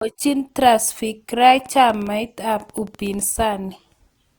Indochin Tsavigrai chamait ab upinzani